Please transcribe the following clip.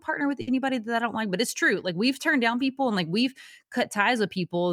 partner with anybody that I don't like, but it's true. Like, we've turned down people and like we've cut ties with people